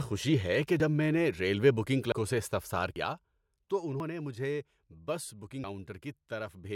خوشی ہے کہ جب میں نے ریلوے بکنگ کلرکوں سے استفسار کیا تو انہوں نے مجھے بس بکنگ کاؤنٹر کی طرف